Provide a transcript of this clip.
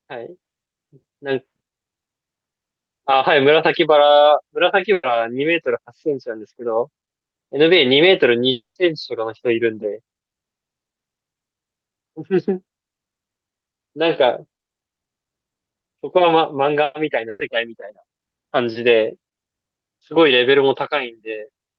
はい。なんあ、はい、紫バラ、紫バラ2メートル8センチなんですけど、NBA2 メートル20ンチとかの人いるんで、なんか、そこは、ま、漫画みたいな世界みたいな感じで、すごいレベルも高いんで、